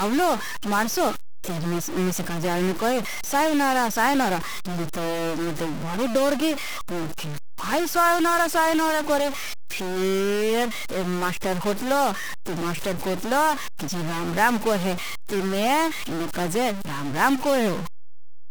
आवलो माडशो ती मुझे काज़ा आवलो कोई सायू। नारा सायू नारा मैं तो बारू डोर गी काई सायू नारा सायू। नारा कोई फिर मास्टर खोटलो ती मास्टर खोटलो कीजी राम। राम कोई है ती मैं इना काज़े राम राम कोई हूँ।